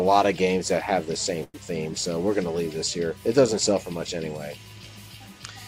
lot of games that have the same theme, so we're going to leave this here. It doesn't sell for much anyway.